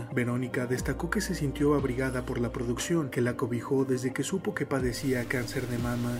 Verónica destacó que se sintió abrigada por la producción que la cobijó desde que supo que padecía cáncer de mama.